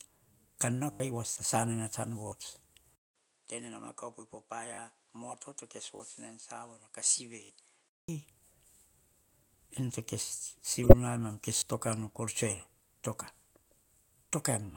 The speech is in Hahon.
ka nao ka u as ta sanana tsan vots. Kene noma ka opoi, po paia moto to kes vuts na en savono, ka sevi ei, ene to kes sivi nu a miam, to kes toka nu. Kor tsoer, toka tokaim ma.